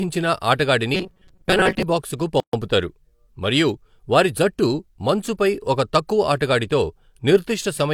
ఆటగాడిని penalty బాక్సుకు పంపుతారు మరియు వారి జట్టు మంచుపై ఒక తక్కువ ఆటగాడితో నిర్దిష్ట